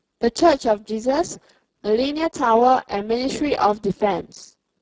The Church of Jesus Millenia Tower and Ministry of Defence